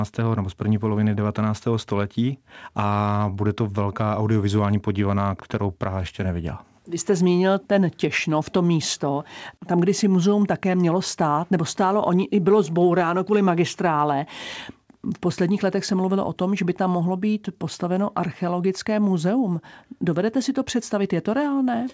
nebo z první poloviny 19. století a bude to velká audiovizuální podívaná, kterou Praha ještě neviděla. Vy jste zmínil ten v to místo. Tam kdy si muzeum také mělo stát, nebo stálo oni, i bylo zbouráno kvůli magistrále. V posledních letech se mluvilo o tom, že by tam mohlo být postaveno archeologické muzeum. Dovedete si to představit? Je to reálné?